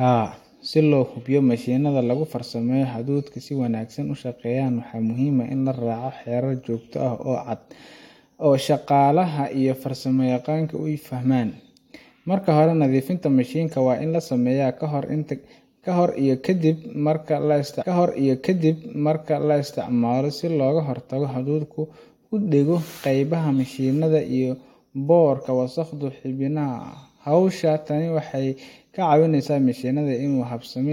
Haa, si loo hubiyo in mishiinada lagu farsameeyo hadhuudhka ay si wanaagsan u shaqeeyaan, waxaa muhiim ah in la raaco xeerar joogto ah oo cad oo shaqaalaha iyo farsamoyaqaanka ay fahmaan. Marka hore, nadiifinta mishiinka waa in la sameeyaa ka hor iyo ka dib marka la isticmaalo si looga hortago in hadhuudhku ku dhego qaybaha mishiinka ama in boorka iyo wasakhdu xannibaan hawsha. Tani waxay ka caawineysaa mishiinka inuu si habsami